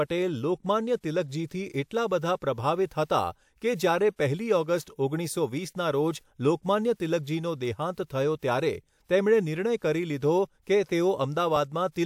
પટેલ લોકમાન્ય તિલકજીથી એટલા બધા પ્રભાવિત હતા કે જ્યારે પહેલી ઓગસ્ટ, ઓગણીસસો વીસના રોજ લોકમાન્ય તિલકજીનો દેહાંત થયો ત્યારે તેમણે નિર્ણય કરી લીધો કે તેઓ અમદાવાદમાં